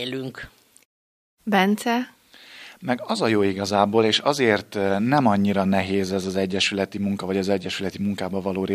élünk. Bence, meg az a jó igazából, és azért nem annyira nehéz ez az egyesületi munka, vagy az egyesületi munkába való